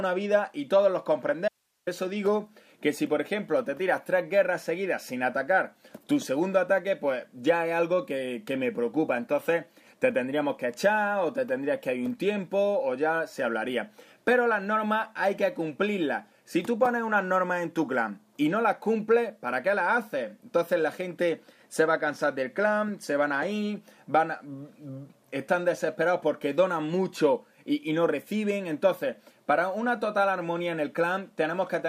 una vida y todos los comprendemos. eso digo que si por ejemplo te tiras tres guerras seguidas sin atacar tu segundo ataque, pues ya es algo que me preocupa. Entonces te tendríamos que echar o te tendrías que ir un tiempo o ya se hablaría. Pero las normas hay que cumplirlas. Si tú pones unas normas en tu clan y no las cumples, ¿para qué las haces? Entonces la gente se va a cansar del clan, se van a ir, van están desesperados porque donan mucho y, y, no reciben. Entonces, para una total armonía en el clan tenemos que